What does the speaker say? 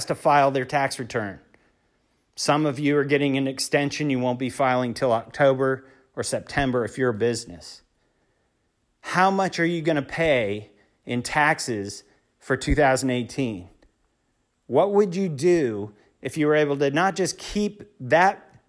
to file their tax return. Some of you are getting an extension, you won't be filing till October or September if you're a business how much are you going to pay in taxes for 2018? What would you do if you were able to not just keep that,